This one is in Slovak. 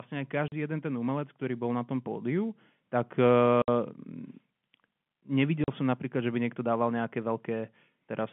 vlastne aj každý jeden ten umelec, ktorý bol na tom pódiu, tak uh, nevidel som napríklad, že by niekto dával nejaké veľké teraz